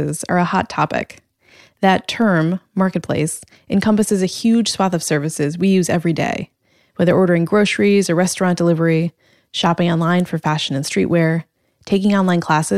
are a hot topic. That term, marketplace, encompasses a huge swath of services we use every day, whether ordering groceries or restaurant delivery, shopping online for fashion and streetwear, taking online classes,